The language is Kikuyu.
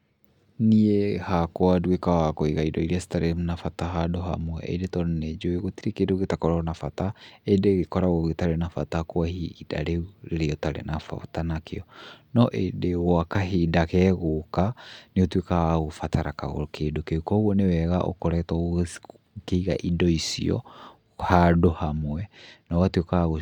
Niĩ hakwa ndwĩkaga wa kũĩga ĩndo iria citarĩ na bata handũ hamwe, indĩ tondũ nĩnjũĩ gũtirĩ kĩndũ gĩtakoragwo na bata, ĩndĩ gĩkoragwo gĩtarĩ na bata kwa ĩhĩnda rĩu rĩrĩa ũtarĩ na bata nakĩo. No ĩndĩ gwa kahinda gegũka, nĩũtuĩkaga wa gũbatara kĩndũ kĩu. Kũoguo nĩ wega ũkoretwo ũgĩkĩiga indo icio handũ hamwe. Na ũgatwĩka wa